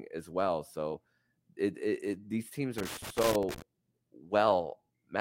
as well. So it, it, it, these teams are so well